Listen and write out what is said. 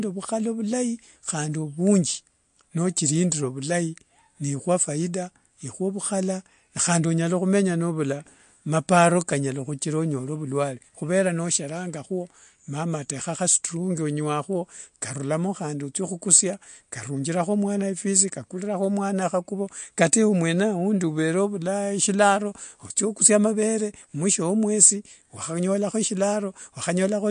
vhukhala vulai handi ovunji nothirindire vulai, ni hua faida nikhua ovhukhala. Nikhendi onyala khumenya vilai nouma maparo kanyala khuchira onyole vulwale khuvera nosherangakho mama atekhakho khastrungi onywakho karulamo handi othia khukutsia karungirakho mwana ifisi kskulirakho mwana khakuvo. Kata ewe mwene aundi overe ovula shilaro, othia okusia mavere mwisho wemwesi wskhamuolaho shilaro wakhanyolakho